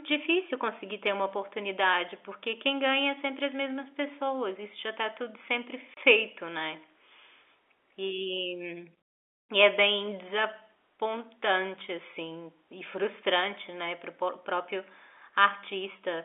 difícil conseguir ter uma oportunidade, porque quem ganha é sempre as mesmas pessoas. Isso já tá tudo sempre feito, né? E, e é bem desapontante, assim, e frustrante, né, pro pró- próprio artista.